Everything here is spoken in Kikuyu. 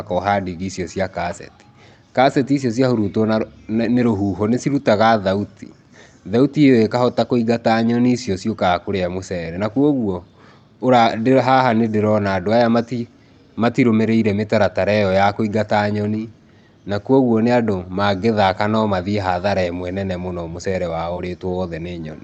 makoha ndigi icio cia kaseti. Kaseti icio ciahurutwo na nĩ rũhuho nĩcirutaga thauti, thauti ĩyo ĩkahota kũingata nyoni icio ciũkaga kũrĩa mũcere, na kuoguo ũra haha nĩndĩrona andũ aya matirũmĩrĩire mĩtaratara ĩyo ya kũingata nyoni, na kuoguo nĩ andũ magĩthaka no mathiĩ hathara ĩmwe nene mũno mũcere wao ũrĩtwo wothe nĩ nyoni.